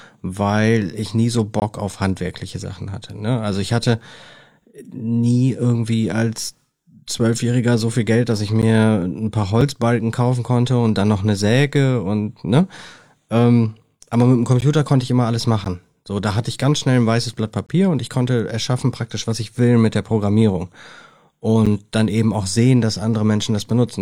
weil ich nie so Bock auf handwerkliche Sachen hatte. Ne? Also ich hatte nie irgendwie als Zwölfjähriger so viel Geld, dass ich mir ein paar Holzbalken kaufen konnte und dann noch eine Säge und ne. Ähm, aber mit dem Computer konnte ich immer alles machen. So, da hatte ich ganz schnell ein weißes Blatt Papier und ich konnte erschaffen praktisch, was ich will mit der Programmierung und dann eben auch sehen, dass andere Menschen das benutzen.